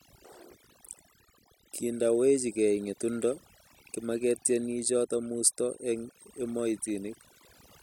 Kindawechikei ngetundo, kimaketieni choto musto eng emoitinik